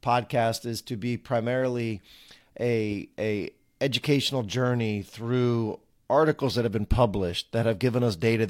podcast is to be primarily a a educational journey through articles that have been published that have given us data